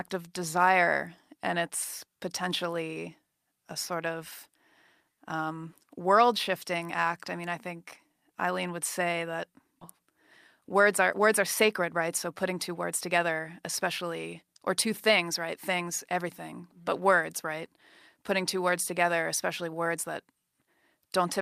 of desire and it's potentially a sort of um, world shifting act. I mean, I think Eileen would say that, words are words are sacred, right? So putting two words together, especially or two things, right? Things, everything, mm-hmm. but words, right? Putting two words together, especially words that don't